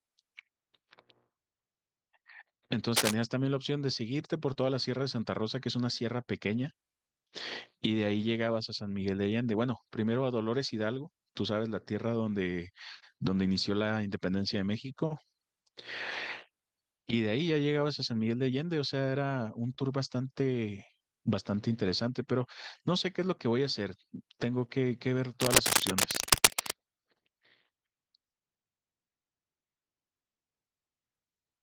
Entonces tenías también la opción de seguirte por toda la Sierra de Santa Rosa, que es una sierra pequeña, y de ahí llegabas a San Miguel de Allende. Bueno, primero a Dolores Hidalgo, tú sabes, la tierra donde, donde inició la independencia de México, y de ahí ya llegabas a San Miguel de Allende, o sea, era un tour bastante, bastante interesante, pero no sé qué es lo que voy a hacer, tengo que, que ver todas las opciones.